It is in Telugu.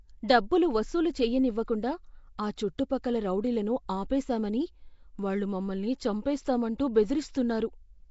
డబ్బులు వసూలు చేయనివ్వకుండా ఆ చుట్టుపక్కల రౌడీలను ఆపేసామని వాళ్ళు మమ్మల్ని చంపేస్తామంటూ బెదిరిస్తున్నారు.